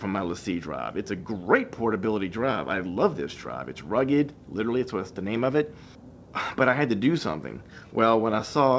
from my LaCie drive. It's a great portability drive. I love this drive. It's rugged. Literally, that's what's the name of it but I had to do something. Well, when I saw